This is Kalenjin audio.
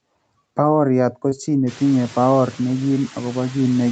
Bawooryat ko chi ne tinye bawoor nekim akobo ki ne